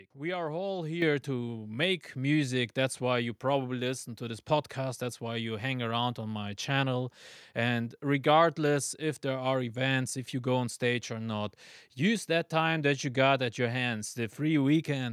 We are all here to make music. That's why you probably listen to this podcast. That's why you hang around on my channel. And regardless if there are events, if you go on stage or not. Use that time that you got at your hands, the free weekends,